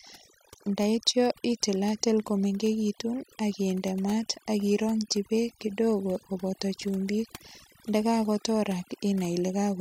Ndaitya itilatil komengegitun ak inde mat ak irongyi beek kidogoak inde chumbik. Ndakakotorak inai ile